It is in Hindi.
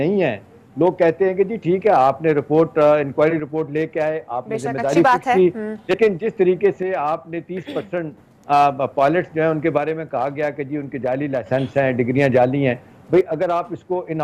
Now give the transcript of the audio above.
नहीं है लोग कहते हैं कि जी ठीक है आपने रिपोर्ट इंक्वायरी रिपोर्ट लेके आए आपने जिम्मेदारी की हम्म। लेकिन जिस तरीके से आपने तीस परसेंट पायलट जो है उनके बारे में कहा गया कि जी उनके जाली लाइसेंस हैं डिग्रियां जाली हैं भाई अगर आप इसको इन